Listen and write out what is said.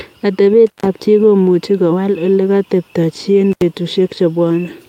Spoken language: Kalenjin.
Atepeet ap chii komuchii kowal olekatateptai chi eng petusiek chepwone .